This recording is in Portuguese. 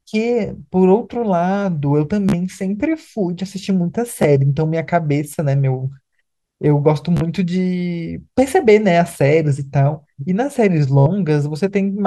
Que, por outro lado, eu também sempre fui de assistir muita série, então minha cabeça, né, meu eu gosto muito de perceber, né, as séries e tal. E nas séries longas, você tem